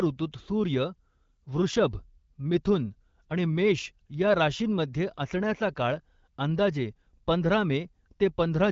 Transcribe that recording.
ऋतूत सूर्य वृषभ मिथुन आणि मेष या राशींमध्ये असण्याचा काळ अंदाजे पंधरा मे ते पंधरा